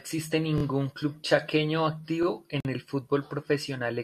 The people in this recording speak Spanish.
existe ningún club chaqueño activo en el fútbol profesional